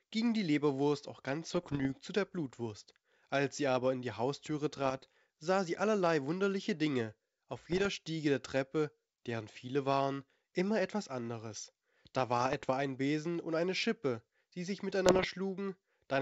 ging die Leberwurst auch ganz vergnügt zu der Blutwurst. Als sie aber in die Haustüre trat, sah sie allerlei wunderliche Dinge, auf jeder Stiege der Treppe, deren viele waren, immer etwas anderes. Da war etwa ein Besen und eine Schippe, die sich miteinander schlugen, dann